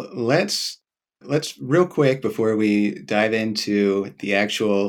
let's let's real quick before we dive into the actual